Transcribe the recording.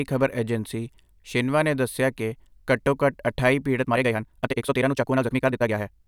ਖ਼ਬਰ agency Xinhua ਨੇ ਦੱਸਿਆ ਕਿ ਘੱਟੋ -ਘੱਟ ਅਠਾਈ ਪੀੜਤ ਮਾਰੇ ਗਏ ਹਨ ਅਤੇ ਇਕ ਸੌ ਤੇਰਾਂ ਨੂੰ ਚਾਕੂਆਂ ਨਾਲ ਜ਼ਖਮੀ ਕਰ ਦਿੱਤਾ ਗਿਆ ਹੈ।